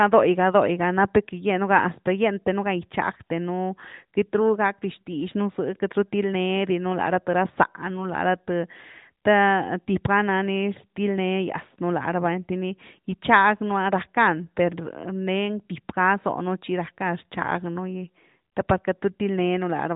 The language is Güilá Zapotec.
gan dóh’i ga dóh’iga nap nú que gien nú gan, hasta gien te un gan gichag te nú queity ru gack di xtix nú zë, queity ru til nee di nú lara th ra záh nú lara th te tip ga na ni rdilnee yas nú lara va, einty ni tchag nú, rackan per nen tip ga zónu tchi rackan rchag nú gi the par queity ru til nenu lá